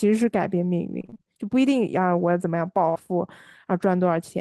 其实是改变命运，就不一定要我怎么样暴富啊，赚多少钱，